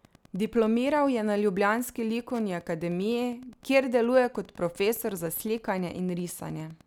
Diplomiral je na ljubljanski likovni akademiji, kjer deluje kot profesor za slikanje in risanje.